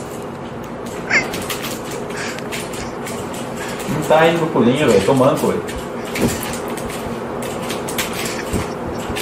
Não tá indo pro pulinho, velho. Tô manco, velho.